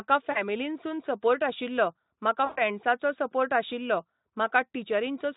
म्हाका फेमिलिनसून सपोर्ट आशिल्लो, म्हाका फ्रँडसांचो सपोर्ट आशिल्लो, म्हाका टिचरिंचो